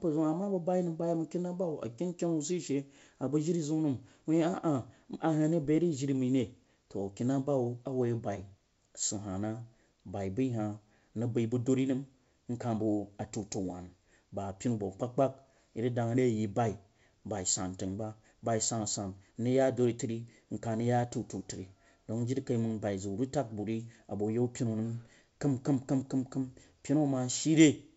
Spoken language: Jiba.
mpar zaun ama bag bai nəm bayimang kinna ba hub aken kenu wu shi she a bag jiri maire taoh kinna buhub a woi bai si hah nal baio bai bag dari nam n kah hai bag a tau tau nə, ba pinuba akpagkpag i bai, bai santang ba bai sansan nrəg ya dori tarin kah rəg ya tautau toni ji ri kai məng bai zagwu rag tag bu ri a boye pinu kam kam, pinu a mashe re